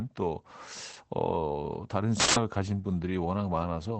또, 어, 다른 생각을 가진 분들이 워낙 많아서